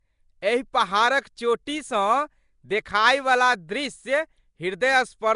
एहि पहाड़क चोटीसँ देखाय बला दृश्य हृदयस्पर्शी